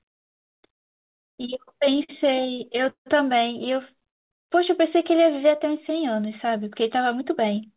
E eu pensei, eu também, e eu, poxa, eu pensei que ele ia viver até uns 100 anos, sabe? Porque ele tava muito bem.